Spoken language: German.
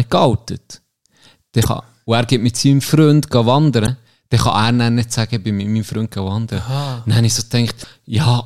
nicht geoutet, dann kann, und er geht mit seinem Freund wandern, dann kann er dann nicht sagen, ich bin mit meinem Freund wandern. Aha. Dann habe ich so gedacht, ja,